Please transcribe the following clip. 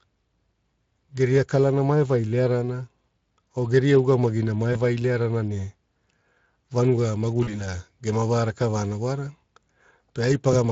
geria kalana mae vai learana o geria ugamagina mae vai learana ne vanuga magulina gema vaarakwakwania wara pe ai paga